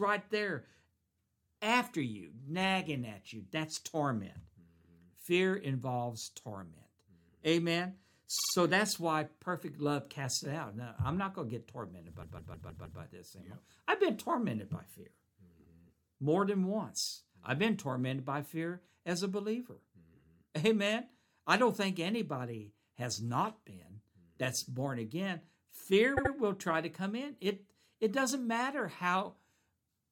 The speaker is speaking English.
right there after you, nagging at you. That's torment. Fear involves torment. Amen. So that's why perfect love casts it out. Now, I'm not going to get tormented by this anymore. I've been tormented by fear more than once. I've been tormented by fear as a believer. Amen. I don't think anybody has not been that's born again. Fear will try to come in. It it doesn't matter how